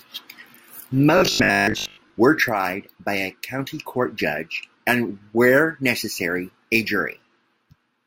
Most matters were tried by a county court judge, and where necessary, a jury.